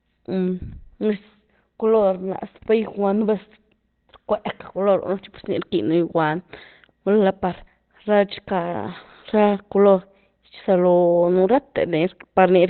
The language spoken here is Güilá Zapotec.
nu’ vez color na, hasta pa’ gygwan. nu’ vez rkwé rka color rúnu txi pur zy ni rquiënu gygwan, gula par txi rca ra color gytx-bzalonu, ráte ni par nii